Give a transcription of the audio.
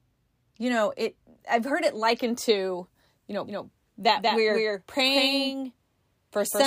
You know, it I've heard it likened to, you know, that we're praying for